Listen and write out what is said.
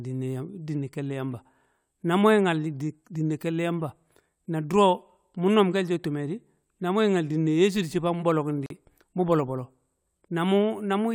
din ne yam- din ne ne kelle yamba. Na wme nyal dinne kelle yamba na duro mu nomkel she tume di, na wme nyal dinne yesu dishi tang bolo kin di, mu bolo bolo. Namu na mu